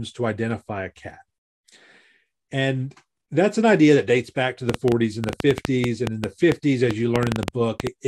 to identify a cat. And that's an idea that dates back to the 40s and the 50s. And in the 50s, as you learn in the book, it,